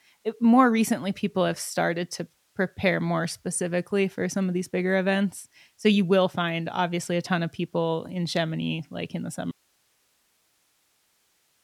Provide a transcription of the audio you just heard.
More recently, people have started to prepare more specifically for some of these bigger events. So you will find, obviously, a ton of people in Chamonix, like in the summer,